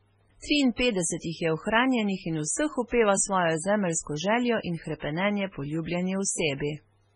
Triinpetdeset jih je ohranjenih in v vseh opeva svojo zemeljsko željo in hrepenenje po ljubljeni osebi.